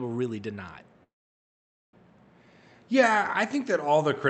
really did not. Yeah, I think that all the criticisms of it are